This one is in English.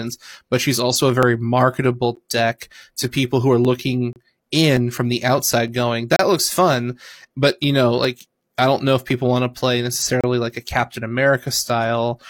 but she's also a very marketable deck to people who are looking in from the outside going, that looks fun, but you know, like I don't know if people want to play necessarily like a Captain America style